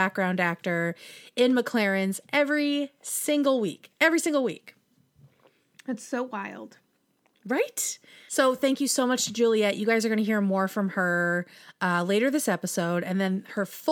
background actor in MacLaren's every single week. Every single week. That's so wild. Right? So, thank you so much to Juliet. You guys are going to hear more from her uh, later this episode, and then her